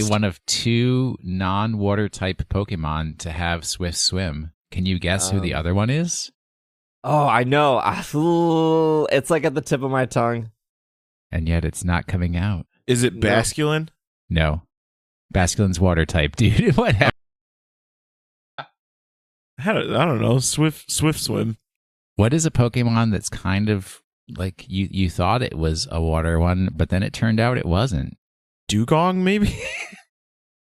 one of two non water type Pokemon to have Swift swim. Can you guess um, who the um, other one is? Oh, I know. It's like at the tip of my tongue. And yet it's not coming out. Is it Basculin? No. no. Basculin's water type, dude. Whatever. I don't know. Swift Swift Swim. What is a Pokemon that's kind of like you you thought it was a water one, but then it turned out it wasn't. Dugong, maybe.